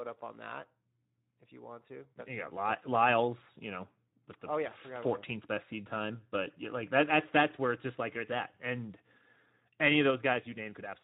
up on that if you want to. That's, you got Lyles, you know, with the oh, yeah, 14th best seed time, but like that, that's that's where it's just like it's at. And any of those guys you name could absolutely